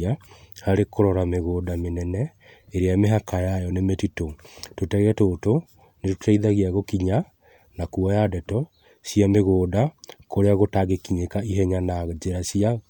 harĩ kũrora mĩgũnda mĩnene ĩrĩa mĩhaka yayo nĩ mĩtitũ. Tũtege tũtũ nĩtũteithagia gũkinya na kuoya ndeto cia mĩgũnda kũrĩa gũtangĩkinyĩka ihenya na njĩra cia